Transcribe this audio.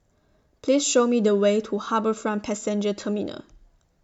Please Show Me The Way to HarbourFront Passenger Terminal